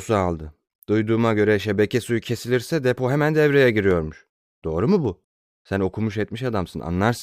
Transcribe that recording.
aldı. Duyduğuma göre şebeke suyu kesilirse depo hemen devreye giriyormuş. Doğru mu bu? Sen okumuş etmiş adamsın, anlarsın.